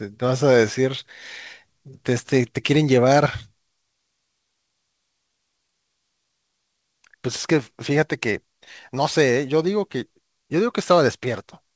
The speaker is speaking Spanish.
te, vas a decir, te, este, te quieren llevar. Pues es que fíjate que, no sé, eh, yo digo que, yo digo que estaba despierto,